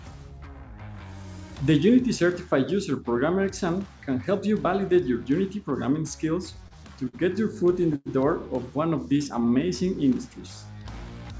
The Unity Certified User Programmer exam can help you validate your Unity programming skills to get your foot in the door of one of these amazing industries.